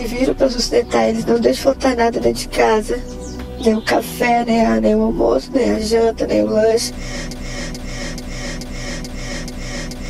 viram para sustentar eles, não deixo faltar nada dentro de casa nem o café, nem, né? a, nem o almoço, nem né? a janta, nem né? o lanche. mim,